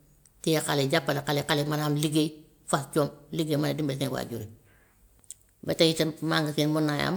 téye xale yi jàppale xale yi, xale yi mën a am liggéey, fas jom, liggéey mën a dimbale seen waajur yi. ba tey itam magasin mën nay am